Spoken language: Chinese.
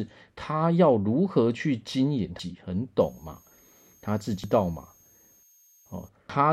他要如何去经营他己，很懂嘛，他自己道嘛，哦。他